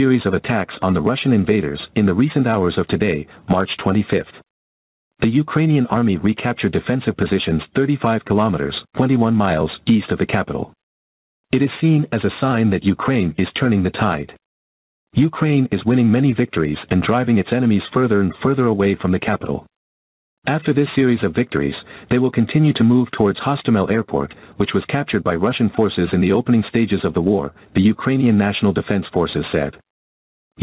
series of attacks on the Russian invaders in the recent hours of today, March 25. The Ukrainian army recaptured defensive positions 35 kilometers 21 miles east of the capital. It is seen as a sign that Ukraine is turning the tide. Ukraine is winning many victories and driving its enemies further and further away from the capital. After this series of victories, they will continue to move towards Hostomel Airport, which was captured by Russian forces in the opening stages of the war, the Ukrainian National Defense Forces said.